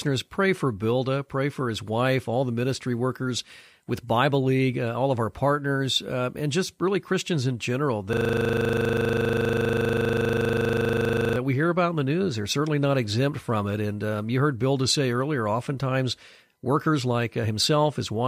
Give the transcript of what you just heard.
listeners, pray for Bilda, pray for his wife, all the ministry workers with Bible League, uh, all of our partners, uh, and just really Christians in general. They that we hear about in the news. They're certainly not exempt from it. And um, you heard Bilda say earlier, oftentimes workers like uh, himself, his